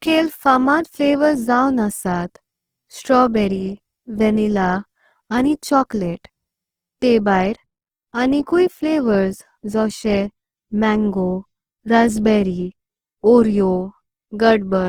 मुखेल फामद फ्लेवर्स जाऊन आसत। स्ट्रॉबेरी, वॅनिला आणि चॉकलेट ते बहार आणिकुई। फ्लेवर्स जशे मॅंगो, रास्पबेरी, ओरियो, गडबड।